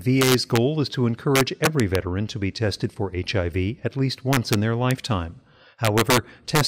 VA's goal is to encourage every veteran to be tested for HIV at least once in their lifetime. However,